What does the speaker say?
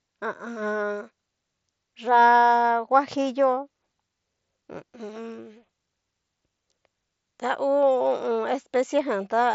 ha a an yá'a huajillo, ho o on. ta ngu ho o on. especie jan tá ha